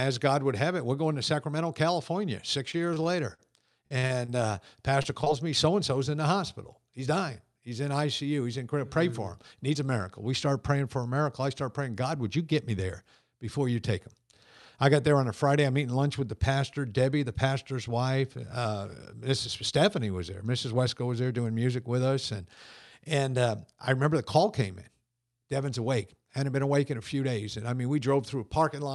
as God would have it, we're going to Sacramento, California, six years later. And uh, pastor calls me, so and so's in the hospital. He's dying. He's in ICU. He's in critical. Pray for mm. him. Needs a miracle. We start praying for a miracle. I start praying, God, would you get me there before you take him? I got there on a Friday. I'm eating lunch with the pastor, Debbie, the pastor's wife. Uh, Mrs. Stephanie was there. Mrs. Wesco was there doing music with us. And, and uh, I remember the call came in. Devin's awake. Hadn't been awake in a few days. And I mean, we drove through parking